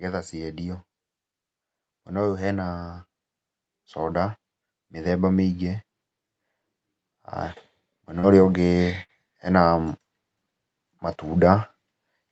nĩgetha ciendio. Mwena ũyũ hena soda mĩthemba mĩingĩ. Mwena ũrĩa ũngĩ hena matunda,